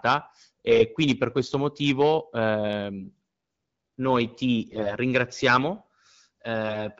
e quindi per questo motivo ehm, noi ti eh, ringraziamo eh,